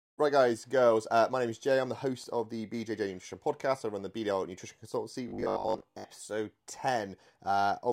Right, guys, girls, uh, my name is Jay. I'm the host of the BJJ Nutrition Podcast. I run the BDL Nutrition Consultancy. We are on episode 10. Uh,